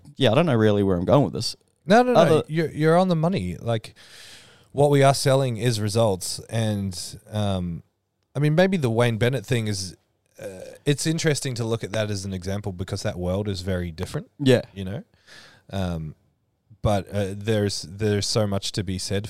yeah, I don't know really where I'm going with this. No, no, Other no. You're, you're on the money. Like what we are selling is results, and um, I mean maybe the Wayne Bennett thing is. Uh, it's interesting to look at that as an example because that world is very different. Yeah, you know, um, but uh, there's there's so much to be said